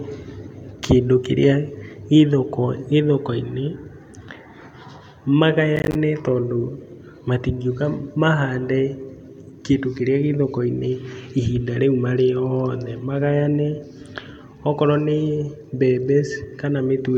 kĩndũ kĩrĩa gĩ thoko-inĩ, magayane tondũ matingĩũka mahande kĩndũ kĩrĩa gĩ thoko-inĩ ihinda ríu marĩ othe. Magayane okorwo nĩ mbembe kana nĩ mĩtu